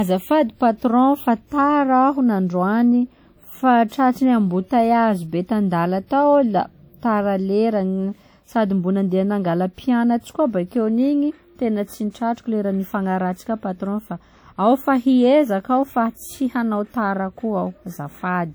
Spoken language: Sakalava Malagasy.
Azafady patron fa tara aho nandroany fa tratry ny embouteillage be tan-dàla tao da tara lera gny- sady mbô nandea nagala mpianatsy koa bakeon'igny tena tsy tratrako lera nifagnarahantsika patron fa ao fa hiezaky aho tsy hanao tara koa aho, azafady.